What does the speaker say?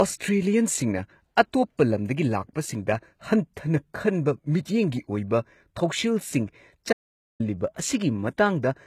ꯑꯣꯁꯇ꯭ꯔꯦꯂꯤꯌꯟꯁꯤꯡꯅ ꯑꯇꯣꯞꯄ ꯂꯝꯗꯒꯤ ꯂꯥꯛꯄꯁꯤꯡꯗ ꯍꯟꯊꯅ ꯈꯟꯕ ꯃꯤꯠꯌꯦꯡꯒꯤ ꯑꯣꯏꯕ ꯊꯧꯁꯤꯜꯁꯤꯡ ꯆꯠꯊꯍꯜꯂꯤꯕ ꯑꯁꯤꯒꯤ ꯃꯇꯥꯡꯗ